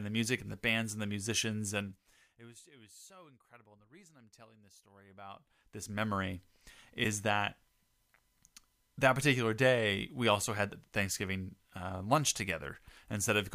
the music, and the bands, and the musicians, and it was it was so incredible. And the reason I'm telling this story about this memory is that that particular day we also had Thanksgiving uh, lunch together instead of